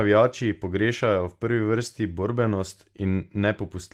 navijači pogrešajo v prvi vrsti borbenost in nepopustljivost?